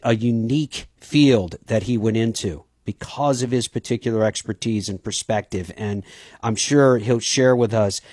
a unique field that he went into, because of his particular expertise and perspective. And I'm sure he'll share with us